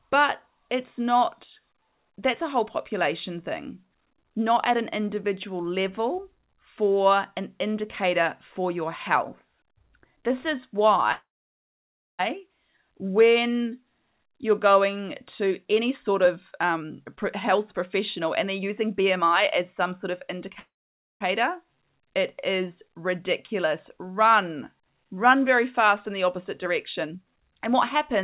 But it's not that's a whole population thing, not at an individual level for an indicator for your health. This is why when you're going to any sort of um, health professional and they're using BMI as some sort of indicator, it is ridiculous. Run. Run very fast in the opposite direction. And what happens